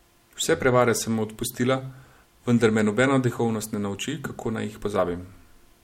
Vse prevare sem mu odpustila, vendar me nobena duhovnost ne nauči, kako naj jih pozabim.